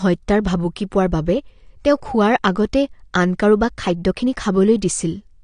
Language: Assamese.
হত্যাৰ ভাবুকি পোৱাৰ বাবে তেওঁ খোৱাৰ আগতে আন কাৰোবাক খাদ্যখিনি খাবলৈ দিছিল।